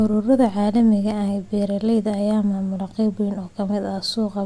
Ururada caalamiga ah ee beeralayda ayaa maamula qayb wayn oo ka mid ah suuqa